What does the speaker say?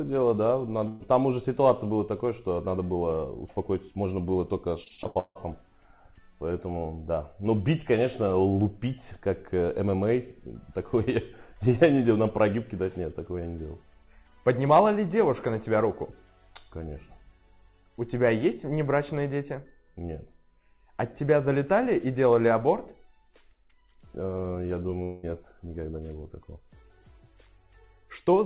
дело, да. Надо... Там уже ситуация была такой, что надо было успокоить, можно было только шапалапом. Поэтому, да. Но бить, конечно, лупить, как э, ММА, такое я, не делал. Нам прогиб кидать нет, такого я не делал. Поднимала ли девушка на тебя руку? Конечно. У тебя есть внебрачные дети? Нет. От тебя залетали и делали аборт? Э, я думаю, нет, никогда не было такого. Что